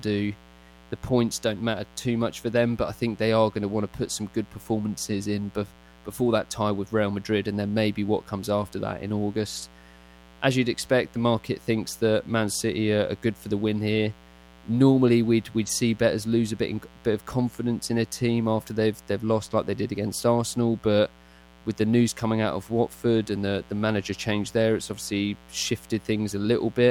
do. The points don't matter too much for them, but I think they are going to want to put some good performances in bef- before that tie with Real Madrid, and then maybe what comes after that in August. As you'd expect, the market thinks that Man City are, are good for the win here normally we'd we'd see bettors lose a bit in, bit of confidence in a team after they've they've lost like they did against Arsenal, but with the news coming out of Watford and the the manager change there, it's obviously shifted things a little bit.